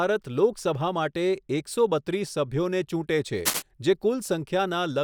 ભારત લોકસભા માટે એકસો બત્રીસ સભ્યોને ચૂંટે છે, જે કુલ સંખ્યાના